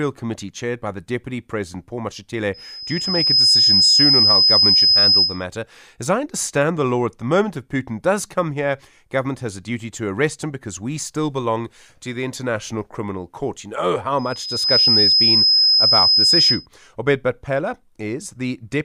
committee chaired by the Deputy President Paul Mashatile, due to make a decision soon on how government should handle the matter. As I understand the law at the moment, if Putin does come here, government has a duty to arrest him because we still belong to the International Criminal Court. You know how much discussion there's been about this issue. Obed Bapela, is the